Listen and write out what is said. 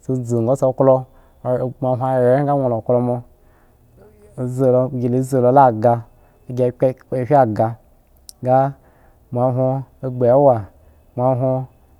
so wo ma luwo hire sa klo mo zsu lo a eshi a gah ga mo har kpoawea mo humo